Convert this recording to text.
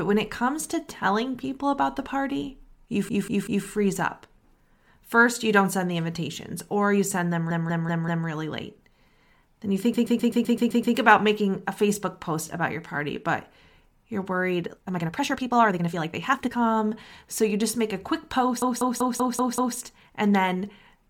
when it comes to telling people about the party, you freeze up. First, you don't send the invitations or you send them really late. Then you think about making a Facebook post about your party, but you're worried, am I going to pressure people? Are they going to feel like they have to come? So you just make a quick post and then